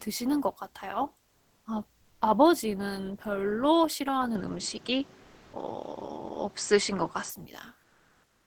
드시는 것 같아요. 아, 아버지는 별로 싫어하는 음식이 어, 없으신 것 같습니다.